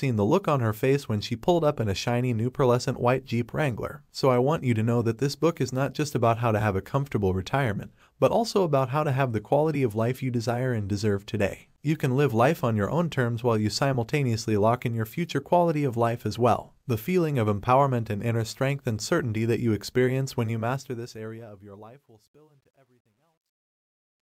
seen the look on her face when she pulled up in a shiny new pearlescent white Jeep Wrangler. So I want you to know that this book is not just about how to have a comfortable retirement, but also about how to have the quality of life you desire and deserve today. You can live life on your own terms while you simultaneously lock in your future quality of life as well. The feeling of empowerment and inner strength and certainty that you experience when you master this area of your life will spill into every everything else your